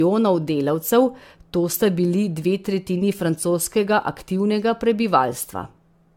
milijonov delavcev, to sta bili dve tretjini francoskega aktivnega prebivalstva.